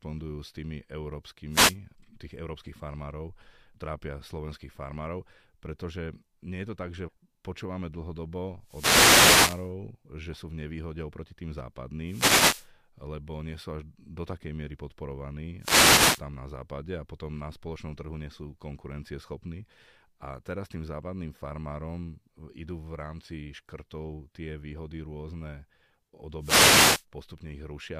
korešpondujú s tými európskymi, tých európskych farmárov, trápia slovenských farmárov, pretože nie je to tak, že počúvame dlhodobo od našich farmárov, že sú v nevýhode oproti tým západným, lebo nie sú až do takej miery podporovaní ako tam na západe a potom na spoločnom trhu nie sú konkurencieschopní. A teraz tým západným farmárom idú v rámci škrtov tie výhody rôzne odoberať, postupne ich rušia